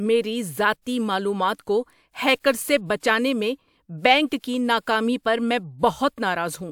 میری ذاتی معلومات کو ہیکرز سے بچانے میں بینک کی ناکامی پر میں بہت ناراض ہوں۔